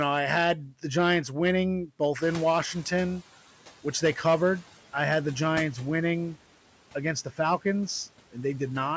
know, I had the Giants winning both in Washington, which they covered. I had the Giants winning against the Falcons, and they did not.